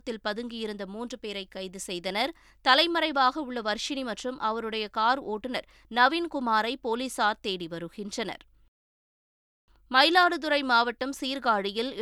பதுங்கியிருந்த மூன்று பேரை கைது செய்தனர் தலைமறைவாக உள்ள வர்ஷினி மற்றும் அவருடைய கார் ஓட்டு ஓட்டுநர் நவீன்குமாரை போலீசார் தேடி வருகின்றனர் மயிலாடுதுறை மாவட்டம் சீர்காழியில்